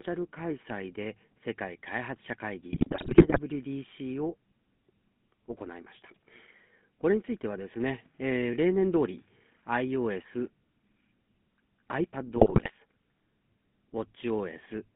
チャル開催で世界開発者会議 WWDC を行いましたこれについてはですね、えー、例年通り iOS iPadOS WatchOS